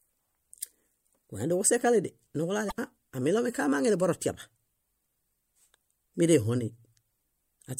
Kundaniġusekalede, niġulale ã, amiɭomi kamaŋele borotiaḃa, mírehonei